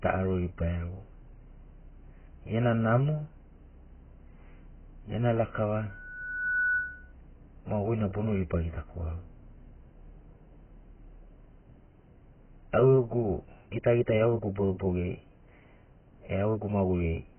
aroribaia rogo gena namo gena lakava maki goina bono riba gitakaua rogo au gegu gitagitai au gegu bogebogeai e au gegu maguriai